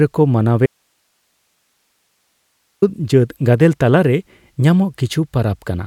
ᱨᱮᱠᱚ ᱢᱟᱱᱟᱣᱮᱫ ᱢᱩᱬᱩᱛ ᱡᱟᱹᱛ ᱜᱟᱫᱮᱞ ᱛᱟᱞᱟ ᱨᱮ ᱧᱟᱢᱚᱜ ᱠᱤᱪᱷᱩ ᱯᱟᱨᱟᱵᱽ ᱠᱟᱱᱟ